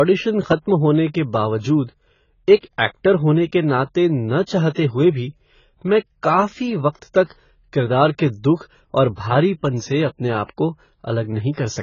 audition खत्म होने के बावजूद, एक ऐक्टर होने के नाते न चाहते हुए भी, मैं काफी वक्त तक किरदार के दुख और भारीपन से अपने आपको अलग नहीं कर